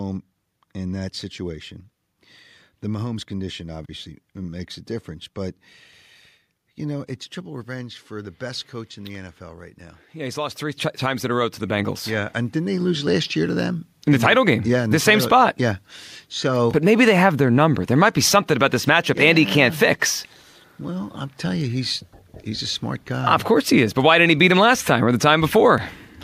home in that situation. The Mahomes condition obviously makes a difference, but you know it's triple revenge for the best coach in the NFL right now. Yeah, he's lost three t- times in a row to the Bengals. Yeah, and didn't they lose last year to them? In the title game. Yeah. In the, the same spot. Yeah. So But maybe they have their number. There might be something about this matchup yeah. Andy can't fix. Well, I'm telling you, he's he's a smart guy. Of course he is. But why didn't he beat him last time or the time before?